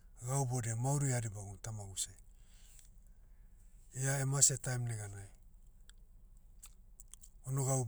gau boudia mauri eha dibagu tamaguse. Ia emase taim neganai, unu gau